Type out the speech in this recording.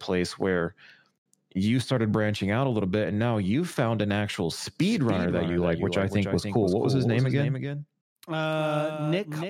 place where you started branching out a little bit and now you found an actual speed runner that you like, which I think was cool. What was his name again? Uh Nick